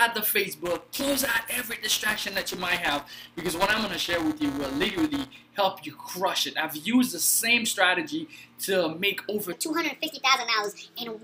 out the Facebook, close out every distraction that you might have because what I'm going to share with you will literally help you crush it. I've used the same strategy to make over $250,000 in